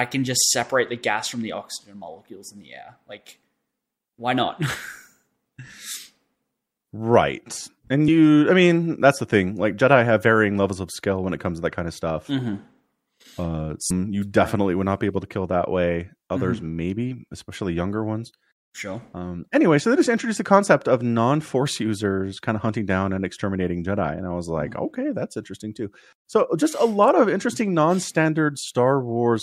can just separate the gas from the oxygen molecules in the air. Like, why not? Right. And you, I mean, that's the thing. Like Jedi have varying levels of skill when it comes to that kind of stuff. Mm-hmm. Uh, some you definitely would not be able to kill that way. Others mm-hmm. maybe, especially younger ones. Sure. Um, anyway, so they just introduced the concept of non-force users kind of hunting down and exterminating Jedi, and I was like, mm-hmm. okay, that's interesting too. So just a lot of interesting non-standard Star Wars